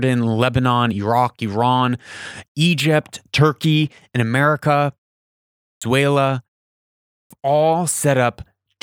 Lebanon, Iraq, Iran, Egypt, Turkey, and America, Venezuela, all set up